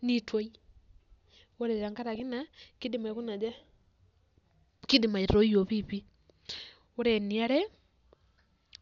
nitoi. Ore tenkaraki ina kiidim aitoyio piipi. Ore eniare